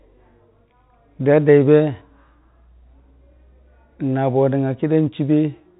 da adaaibe nabo n'nəngnga kida n'chube,